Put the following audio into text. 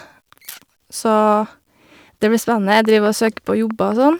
Så det blir spennende, jeg driver og søker på jobber og sånn.